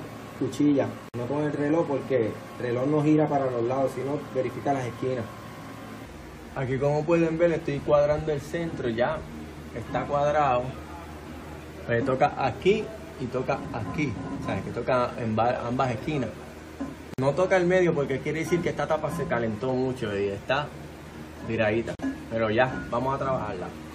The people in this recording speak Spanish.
cuchilla, no con el reloj, porque el reloj no gira para los lados, sino verifica las esquinas. Aquí como pueden ver estoy cuadrando el centro, ya está cuadrado. le toca aquí y toca aquí, o sea, que toca en ambas esquinas. No toca el medio porque quiere decir que esta tapa se calentó mucho y está viradita. Pero ya, vamos a trabajarla.